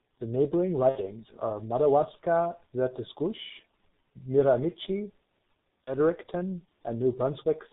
The neighbouring ridings are Madawaska-Restigouche, Miramichi, Fredericton, and New Brunswick